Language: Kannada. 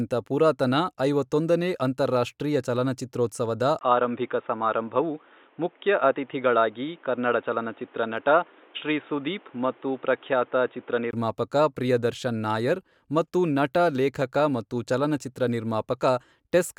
ಪುರಾತನ ಐವತ್ತೊಂದನೇ ಅಂತಾರಾಷ್ಟ್ರೀಯ ಚಲನಚಿತ್ರೋತ್ಸವದ ಆರಂಭಿಕ ಸಮಾರಂಭವು, ಮುಖ್ಯ ಅತಿಥಿಗಳಾಗಿ, ಕನ್ನಡ ಚಲನಚಿತ್ರನಟ ಶ್ರೀ ಸುದೀಪ್ ಮತ್ತು ಪ್ರಖ್ಯಾತ ಚಿತ್ರ ನಿರ್ಮಾಪಕ ಪ್ರಿಯದರ್ಶನ್ ನಾಯರ್ ಮತ್ತು ನಟ, ಲೇಖಕ ಮತ್ತು ಚಲನಚಿತ್ರ ನಿರ್ಮಾಪಕ ಟೆಸ್ಕಾ